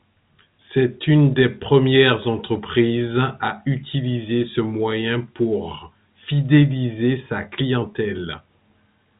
C’est une des premières entreprises à utiliser ce moyen pour fidéliser sa clientèle.